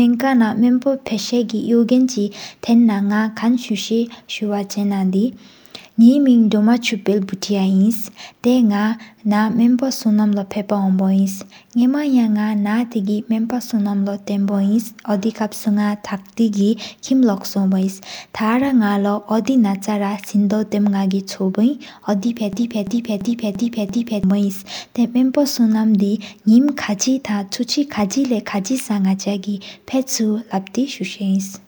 ཕ་ཤ་གྱི་གཡུགས་དགེན་ཐེན་ན་ནག་ཁན་སུ་ས། སུ་བ་ཆེ་ན་དེ་ནག་གི་མིང་། དོ་མ་ཆོ་ཕེལ་བུ་ཏི་ཨ་ངས་པ་ནག་ན་ཧ། མནཔོ་བསོན་དམ་ལོ་སྤེལ་པ་ཧོན་བོ་ཨ་ངས། ཡེན་མ་ཡ་ནག་ནེ་གི་མནཔོ་བསོན་དམ་ལོ། ཐེན་བོ་ཨིན་ཡོ་དེ་ཀབ་སུ་ནག་ཐགས་ཐེ་གི། ཁིམ་ལོག་ཤུགས་ཨིན་ཐ་ར་ན་ལོ་ཨོ་དི་ན་ཅ་དེ། སིན་བོ་ཐེམ་ཆོག་དོ་ཨིན་ཨོ་དི་སེ་སྐུ་ན་མནཔོ། སོན་དམ་ལོ་སྤེལ་པ་ཧོན་བོ་ཨིནས་ཐེ་མནཔོ་སོན་དམ། དི་ནིམ་ཀ་དི་ན་ཆུ་ཆི་བ་དི་ས་ནི་ས། ནག་ཅ་གི་ཕ་ཆུ་ལབ་ཐེ་སུ་ས་ཨིནས་།